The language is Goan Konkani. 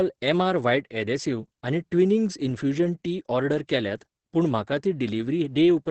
एम.आर. व्हायट एधेसिव्ह आनी ट्विनिंग्ज इन्फ्युजन टी ऑर्डर केल्यात, पूण म्हाका ती डिलिव्हरी डे